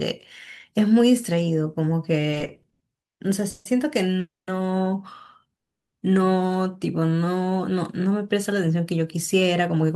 que es muy distraído, como que, o sea, siento que no, no, tipo, no, no, no me presta la atención que yo quisiera, como que